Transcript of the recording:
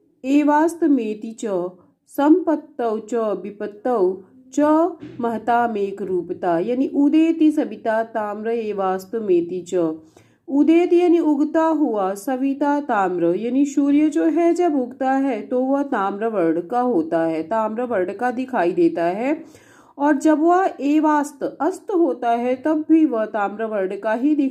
एवास्तमेति च संपत्तौ च विपत्तौ च महता महतामेक रूपता यानी उदेति सविता ताम्र एवास्तमेति च उदेत यानी उगता हुआ सविता ताम्र यानी सूर्य जो है जब उगता है तो वह ताम्र वर्ण का होता है ताम्र वर्ण का दिखाई देता है और जब वह एवास्त अस्त होता है तब भी वह ताम्र वर्ण का ही